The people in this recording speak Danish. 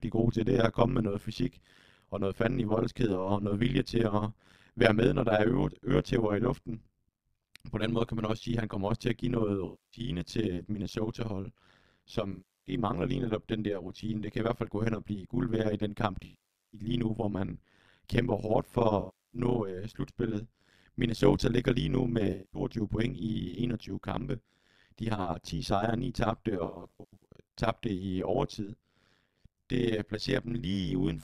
god til, det er at komme med noget fysik og noget fanden i voldsked og noget vilje til at være med, når der er øretæver i luften. På den måde kan man også sige, at han kommer også til at give noget rutine til et Minnesota-hold som mangler lige netop den der rutine. Det kan i hvert fald gå hen og blive guld værd i den kamp, de lige nu, hvor man kæmper hårdt for nå øh, slutspillet. Minnesota ligger lige nu med 22 point i 21 kampe. De har 10 sejre, 9 tabte og 2 tabte i overtid. Det placerer dem lige uden